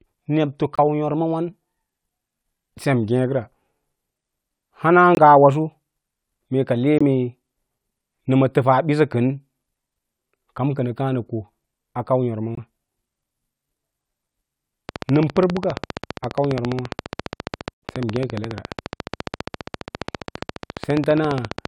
nebto kau yôrmavan sem ngekra hana ngaa waso mee ka le mee nə ma təfas ɓisa kən, kama kənə kǎǎ nə koa kau yôrmawâ nən pər bəka a kau yírmawa ben ngekelekra sentana